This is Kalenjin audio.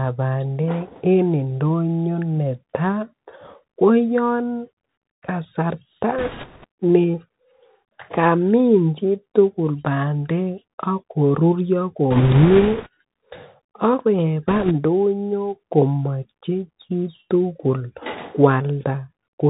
bandek eng indonyo neta ko yon kasarta ne kamin chitugul bandek akorurio komyee akeba ndonyo komoche chitugul kwalda